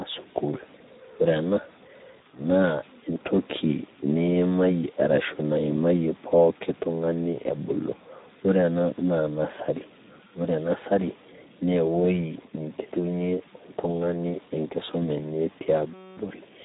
sukuul ore ena naa entoki niimayie arashu naimayie poki tung`ani ebulu. Ore ena naa nursery, ore nursery naa ewueji nitumie oltung`ani enkisuma enye tiabori.